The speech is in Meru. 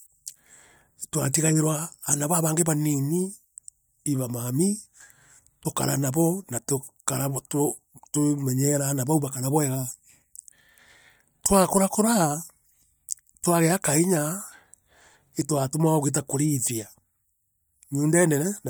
itwaatigairwa aana baangi baniini, iba maami, tukara nabo, na tukara butu tumenyeera aana bau bakara bwega. Twakurakura, twagea kainya itwaatumawa wiita kuriithia, miundene